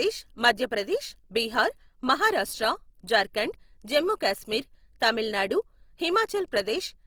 Madhya Pradesh, Bihar, Maharashtra, Jharkhand, Jammu Kashmir, Tamil Nadu , Himachal Pradesh,